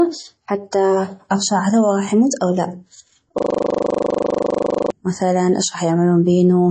حتى اغشع هل هو غاح يموت او لا مثلاً اش غاح يعملون بينو